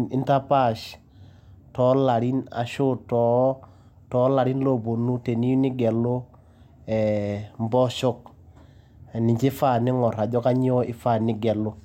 intapaash too larin ashu too, too larin ooponu teniyieu nigelu ee mpooshok ninche eifa ning`or ajo kainyio eifaa nigelu.